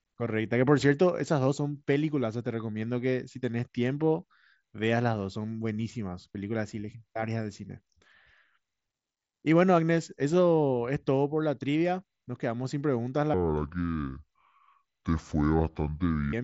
Correcta, que por cierto, esas dos son películas, te recomiendo que si tenés tiempo, veas las dos, son buenísimas, películas así legendarias del cine. Y bueno, Agnes, eso es todo por la trivia, nos quedamos sin preguntas, la verdad que te fue bastante bien.